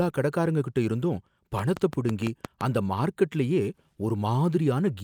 கடைக்காரங்ககிட்ட இருந்தும் பணத்த பிடுங்கி அந்த மார்க்கெட்லயே ஒரு மாதிரியான